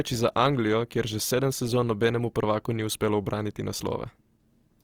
reči za Anglijo, kjer že sedem sezon nobenemu prvaku ni uspelo ubraniti naslova.